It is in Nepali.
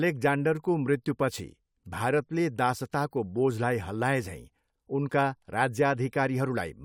अलेक्जान्डरको मृत्युपछि भारतले दासताको बोझलाई हल्लाएझैँ उनका राज्याधिकारीहरूलाई